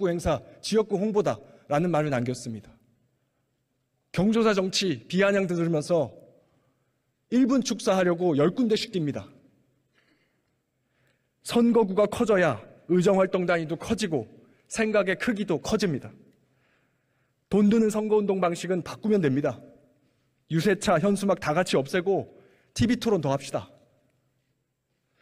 행사, 지역구 홍보다 라는 말을 남겼습니다. 경조사 정치 비아냥 들으면서 1분 축사하려고 10군데씩 뜁니다. 선거구가 커져야 의정활동 단위도 커지고 생각의 크기도 커집니다. 돈 드는 선거운동 방식은 바꾸면 됩니다. 유세차, 현수막 다 같이 없애고 TV 토론 더 합시다.